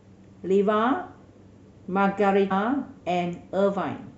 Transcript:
Leva Margaretha and Erwin